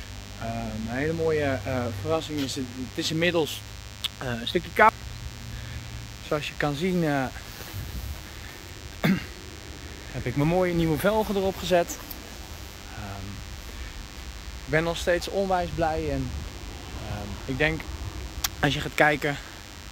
een hele mooie verrassing is, het, het is inmiddels een stukje koud. Zoals je kan zien heb ik mijn mooie nieuwe velgen erop gezet. Ehm, ik ben nog steeds onwijs blij. En ehm, ik denk, als je gaat kijken, uh,